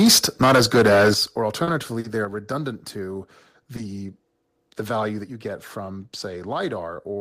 least not as good as, or alternatively, they're redundant to the the value that you get from, say, lidar